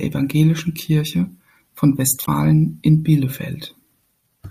Evangelischen Kirche von Westfalen in Bielefeld.